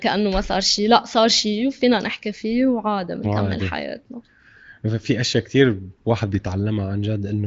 كانه ما صار شيء لا صار شيء وفينا نحكي فيه وعادي بنكمل حياتنا في اشياء كثير واحد بيتعلمها عن جد